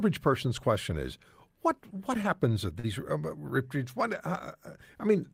average person's question is, what what happens at these um, retreats? What uh, uh, I mean.